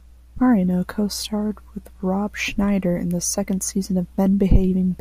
Marino co-starred with Rob Schneider in the second season of "Men Behaving